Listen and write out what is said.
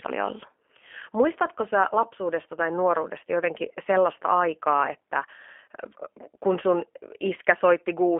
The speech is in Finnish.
se oli ollut. Muistatko sä lapsuudesta tai nuoruudesta jotenkin sellaista aikaa, että äh, kun sun iskä soitti